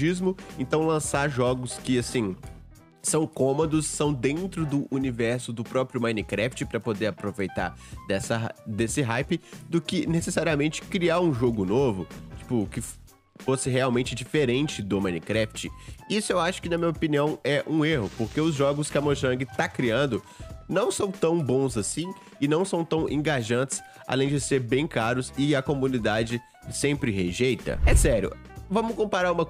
então lançar jogos que assim são cômodos, são dentro do universo do próprio Minecraft para poder aproveitar dessa, desse hype, do que necessariamente criar um jogo novo, tipo, que fosse realmente diferente do Minecraft. Isso eu acho que, na minha opinião, é um erro, porque os jogos que a Mojang tá criando não são tão bons assim e não são tão engajantes, além de ser bem caros e a comunidade sempre rejeita. É sério, vamos comparar uma